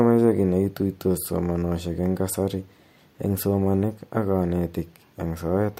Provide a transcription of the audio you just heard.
komomeche ki neituitos somanoshek eng kasari eng somanik k kanetik eng soet